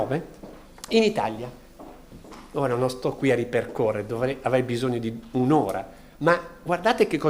in Italia, ora non sto qui a ripercorrere, dovrei, avrei bisogno di un'ora, ma guardate che cosa